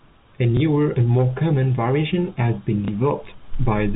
A newer, and more common variation, has been developed by